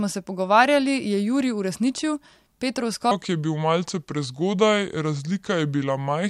smo se pogovarjali, je Jurij uresničil, Petrov skok je bil malce prezgodaj, razlika je bila